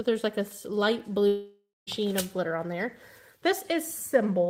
but there's like a light blue sheen of glitter on there. This is Symbol.